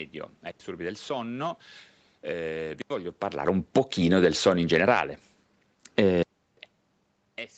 rimedio ai disturbi del sonno. Eh, vi voglio parlare un pochino del sonno in generale. Eh, eh